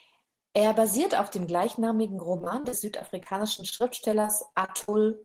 Er basiert auf dem gleichnamigen Roman des südafrikanischen Schriftstellers Athol